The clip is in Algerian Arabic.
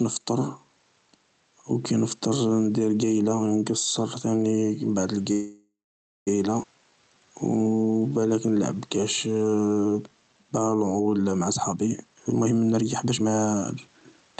نفطر و كي نفطر ندير ڨايلة نڨصر ثاني بعد الڨايلة و بالاك نلعب كاش بالون ولا مع صحابي المهم نريح باش ما